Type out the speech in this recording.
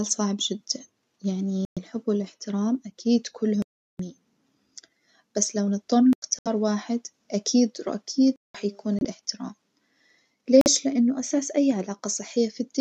ل صعب جدًا، يعني الحب والاحترام أكيد كلهم مهمين، بس لو نضطر اختار واحد أكيد أكيد راح يكون الاحترام، ليش؟ لإنه أساس أي علاقة صحية في